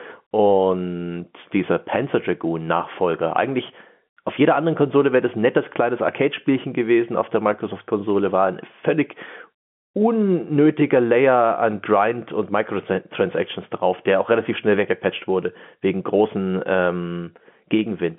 und dieser Panzer Dragoon-Nachfolger. Eigentlich auf jeder anderen Konsole wäre das ein nettes kleines Arcade-Spielchen gewesen. Auf der Microsoft-Konsole war ein völlig unnötiger Layer an Grind und Microtransactions drauf, der auch relativ schnell weggepatcht wurde, wegen großen ähm, Gegenwind.